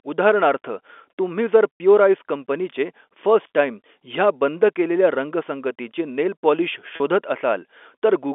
उदाहरणार्थ, तुम्ही जर प्युअरआइस कंपनीचे फर्स्ट टाइम ह्या बंद केलेल्या रंगसंगतीचे नेलपॉलिश शोधत असाल, तर